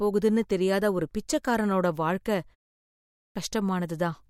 கிடைக்கப்போகுதுன்னு தெரியாத ஒரு பிச்சக்காரனோட வாழ்க்க கஷ்டமானதுதான்.